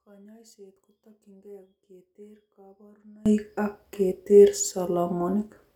Kanyoiseet kotokyinkee keter kaborunoik ak keter salomonik